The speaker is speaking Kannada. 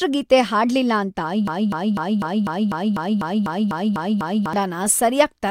ರಾಷ್ಟ್ರಗೀತೆ ಹಾಡ್ಲಿಲ್ಲ ಅಂತ ತಂಡನ ಸರ್ಯಾಗ್